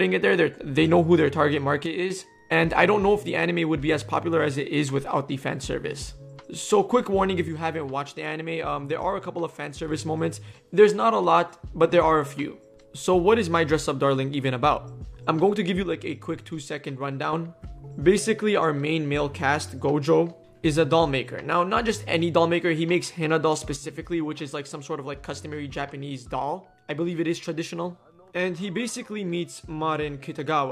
it there. They're, they know who their target market is, and I don't know if the anime would be as popular as it is without the fan service. So quick warning if you haven't watched the anime, um, there are a couple of fan service moments. There's not a lot, but there are a few. So what is My Dress Up Darling even about? I'm going to give you like a quick 2 second rundown. Basically our main male cast, Gojo, is a doll maker. Now not just any doll maker, he makes hina doll specifically which is like some sort of like customary Japanese doll. I believe it is traditional and he basically meets Marin Kitagawa,